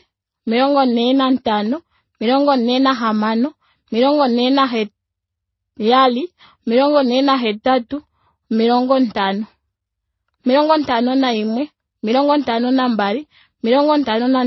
omilongo ne nantano. omilongo ne nahamano. omilongo ne naheyali. omilongo nena hetatu. omilongo ne nomugoyi. omilongo ntano. omilongo ntano nayimwe. omilongo ntano na mbali. omilongo ntano